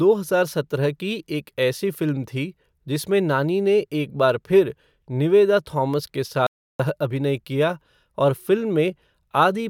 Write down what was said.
दो हजार सत्रह की एक ऐसी फ़िल्म थी जिसमें नानी ने एक बार फिर निवेदा थॉमस के साथ सह अभिनय किया, और फ़िल्म में आदि